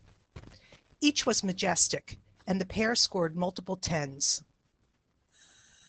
Each was majestic, and the pair scored multiple tens.